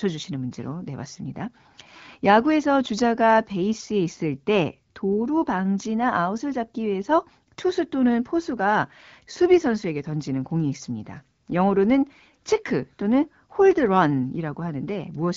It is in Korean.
맞춰주시는 문제로 내봤습니다. 야구에서 주자가 베이스에 있을 때 도루 방지나 아웃을 잡기 위해서 투수 또는 포수가 수비 선수에게 던지는 공이 있습니다. 영어로는 체크 또는 홀드런이라고 하는데